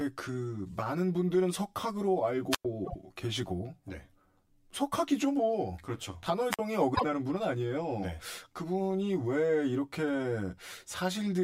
그 많은 분들은 석학으로 알고 계시고 네. 석학이죠 뭐 그렇죠 단어의 종이 어긋나는 분은 아니에요 네. 그분이 왜 이렇게 사실들을